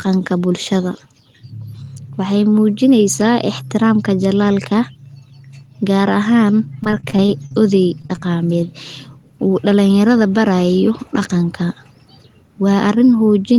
hagamka bulshada, waxay mujinaysa itrixaam jalalka gaar ahan markay oday daqamed uu dalinyarada barayo daganka, wa ariin